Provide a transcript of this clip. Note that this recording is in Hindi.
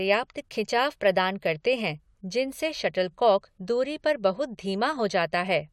पर्याप्त खिंचाव प्रदान करते हैं, जिनसे शटलकॉक दूरी पर बहुत धीमा हो जाता है।